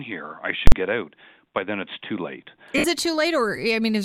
here. I should get out. By then, it's too late. Is it too late, or I mean, is